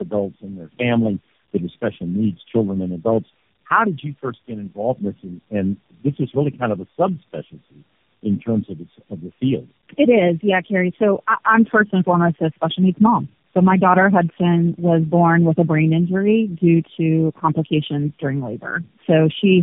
adults in their family that are special needs children and adults. How did you first get involved in this? And, and this is really kind of a subspecialty in terms of its of the field. It is, yeah, Cary. So I, am first and foremost a special needs mom. So my daughter Hudson was born with a brain injury due to complications during labor. So she